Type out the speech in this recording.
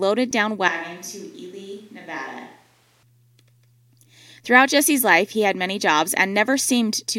loaded down wagon to Ely, Nevada. Throughout Jesse's life, he had many jobs and never seemed to